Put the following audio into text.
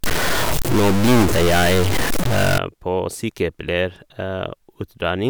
Nå begynte jeg på sykepleierutdanning.